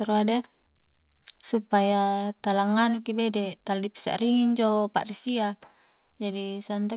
dottoroa deh supaya tala nganuki bede' tala di pisakringi injo pakrisia jari suang